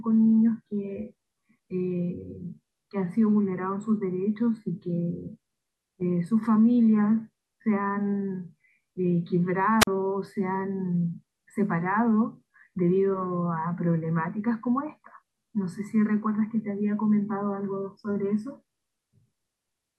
con niños que, eh, que han sido vulnerados sus derechos y que eh, sus familias se han eh, quebrado, se han separado debido a problemáticas como esta. No sé si recuerdas que te había comentado algo sobre eso.